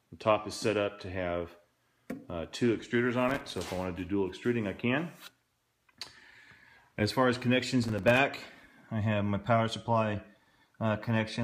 The top is set up to have uh, two extruders on it. So if I want to do dual extruding, I can. As far as connections in the back, I have my power supply uh, connection